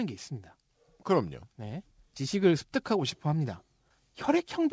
게 있습니다. 그럼요. 네. 지식을 습득하고 싶어 합니다. 혈액 형별